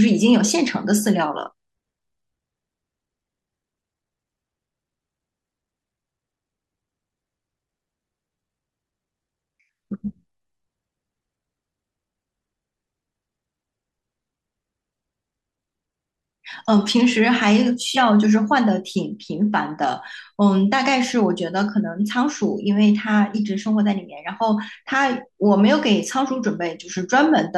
是已经有现成的饲料了。嗯，呃平时还需要就是换的挺频繁的，嗯，大概是我觉得可能仓鼠，因为它一直生活在里面，然后它我没有给仓鼠准备就是专门